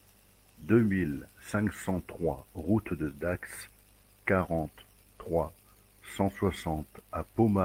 deux mille cinq cent trois route de Dax, quarante, trois cent soixante à Pomarez